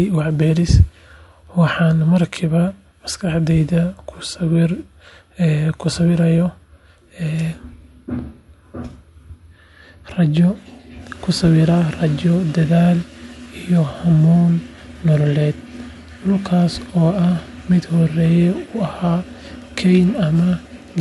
wax beris waxan marki ba kusawirayo ee rajo kisawira nolol malmeed, dulas oo hore u aha keym ama